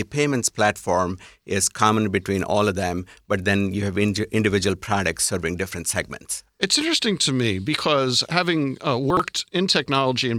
payments platform is common between all of them, but then you have ind- individual products serving different segments. It's interesting to me because having uh, worked in technology in